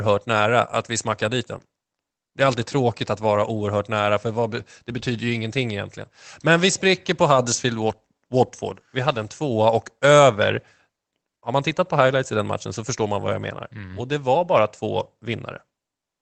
nära att vi smackade dit den. Det är alltid tråkigt att vara oerhört nära, för vad, det betyder ju ingenting egentligen. Men vi spricker på Huddersfield Watford. Vi hade en tvåa och över. Har man tittat på highlights i den matchen så förstår man vad jag menar. Mm. Och det var bara två vinnare.